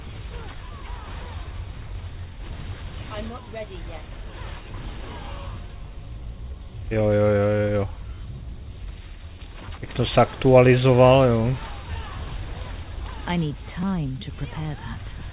I'm not ready yet. Jo, jo, jo, jo. Jak to zaktualizoval, jo. I need time to prepare that.